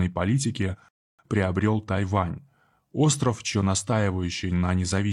политике приобрел Тайвань. Остров, чье настаивающее на независимости